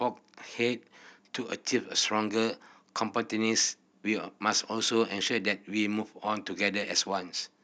ahead to achieve a stronger competitiveness we must also ensure that we move on together as ones